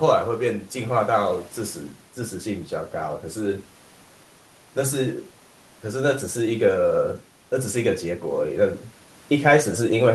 后来会变进化到致死致死性比较高，可是。那是，可是那只是一个，那只是一个结果而已。那一开始是因为